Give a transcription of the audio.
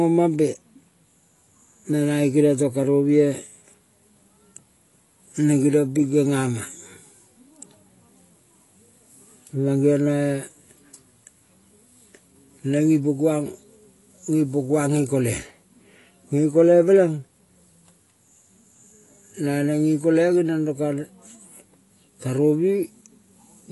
omampe na nae keniong to karoue naneng geniong ping gengama, mang geong nae neng ipo, nge po kuang nge koe. Nge kole peleng na neng nge kole geniong rong karu karovi